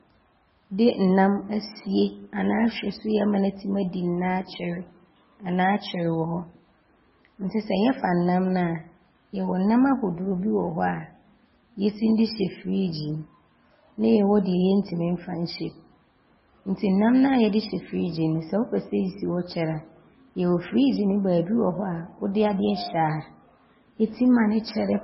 de nnam asie anaa ahwɛ so yie ama ne atim adi nna akyɛre anaa akyɛre wɔ hɔ. Nti sɛ yɛfa nnam na a, yɛwɔ nnam ahodoɔ bi wɔ hɔ a yɛtim de hyɛ friigyi mu ne yɛwɔ deɛ yɛntim mfa nhyɛ friigyi mu nti nnam na a yɛde hyɛ friigyi mu no, sɛ wopɛ sɛ ɔsi hɔ kyɛre a, yɛwɔ friigyi ne baabi wɔ hɔ a, wode adeɛ hyɛ a ɔtim ma ne kyɛre